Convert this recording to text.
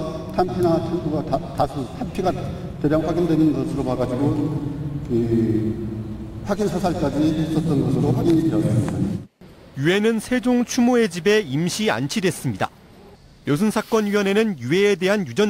탄피나 탄소가 다, 수 탄피가 대량 확인되는 것으로 봐가지고 그 확인 사살까지 있었던 것으로 확인이 되었습니다. 유해는 세종 추모의 집에 임시 안치됐습니다. 요순사건위원회는 유해에 대한 유전자